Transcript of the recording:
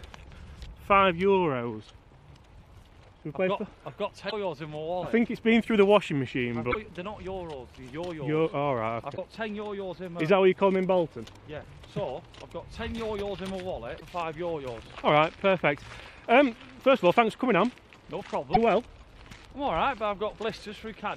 five euros. I've got, I've got, 10 euros in my wallet. I think it's been through the washing machine, I've but. euros. They're not euros, they're yoyos. alright. Okay. got 10 euros in my. Is that what you call them in Bolton? Yeah. So, I've got 10 euros in my wallet. 5 euros. Alright, perfect. Um, first of all, thanks for coming on. No problem. you well? I'm alright, but I've got blisters through caddying,